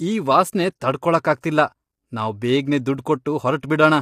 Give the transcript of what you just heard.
ಈ ವಾಸ್ನೆ ತಡ್ಕೊಳಕ್ಕಾಗ್ತಿಲ್ಲ. ನಾವ್ ಬೇಗ್ನೆ ದುಡ್ಡ್ ಕೊಟ್ಟು ಹೊರ್ಟ್ಬಿಡಣ.